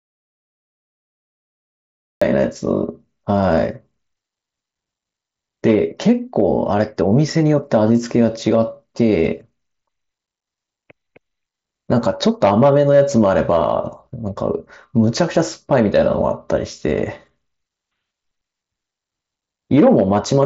たいなやつ。はい。で、結構あれってお店によって味付けが違って、なんかちょっと甘めのやつもあれば、なんかむちゃくちゃ酸っぱいみたいなのがあったりして、色もまちま